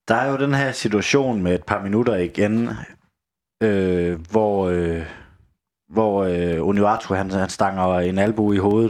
Der er jo den her situation med et par minutter igen, øh, hvor, øh, hvor øh, Onuatu, han, han stanger en albu i hovedet,